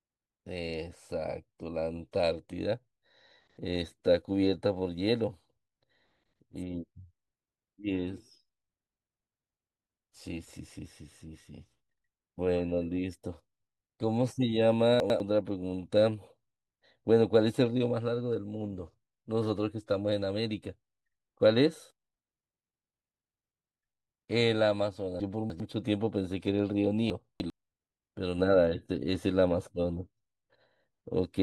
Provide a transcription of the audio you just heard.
Exacto, la Antártida. Está cubierta por hielo. Y, y es... Sí, sí, sí, sí, sí, sí. Bueno, listo. ¿Cómo se llama? Otra pregunta. Bueno, ¿cuál es el río más largo del mundo? Nosotros que estamos en América. ¿Cuál es? El Amazonas. Yo por mucho tiempo pensé que era el río Nilo, pero nada, este es el Amazonas. Ok,